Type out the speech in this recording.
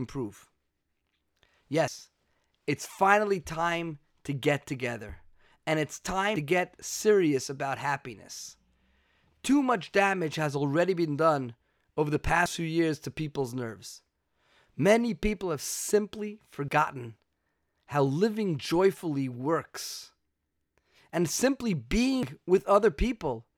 improve. Yes, it's finally time to get together, and it's time to get serious about happiness. Too much damage has already been done over the past few years to people's nerves. Many people have simply forgotten how living joyfully works. And simply being with other people